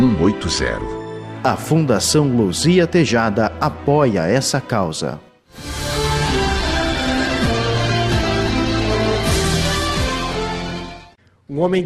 180. A Fundação Luzia Tejada apoia essa causa. Um homem